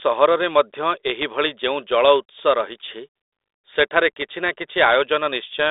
ସହରରେ ମଧ୍ୟ ଏହିଭଳି ଯେଉଁ ଜଳଉତ୍ସ ରହିଛି, ସେଠାରେ କିଛି ନା କିଛି ଆୟୋଜନ ନିଶ୍ଚୟ